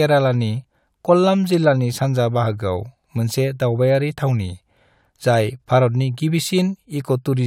केरालानि कल्लाम जिल्लानि सान्जा बाहागोयाव मोनसे दावबायारि थावनि जाय भारतनि गिबिसिन इक'टुरिस्म